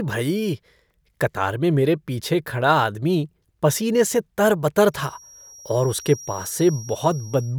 भई! कतार में मेरे पीछे खड़ा आदमी पसीने से तर बतर था और उसके पास से बहुत बदबू